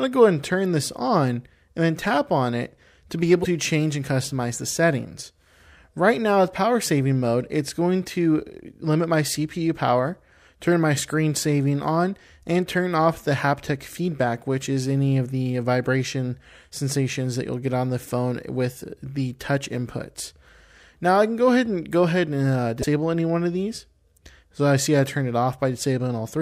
going to go ahead and turn this on and then tap on it to be able to change and customize the settings. Right now with power saving mode, it's going to limit my CPU power, turn my screen saving on, and turn off the haptic feedback, which is any of the vibration sensations that you'll get on the phone with the touch inputs. Now I can go ahead and go ahead and uh, disable any one of these. So I see I turned it off by disabling all three